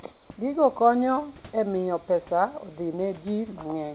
Gigo konyo e miyo pesa odhi ne ji mang'eny.